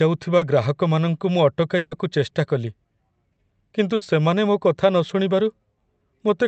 ପଳାଇଯାଉଥିବା ଗ୍ରାହକମାନଙ୍କୁ ମୁଁ ଅଟକାଇବାକୁ ଚେଷ୍ଟା କଲି, କିନ୍ତୁ ସେମାନେ ମୋ କଥା ନ ଶୁଣିବାରୁ ମୋତେ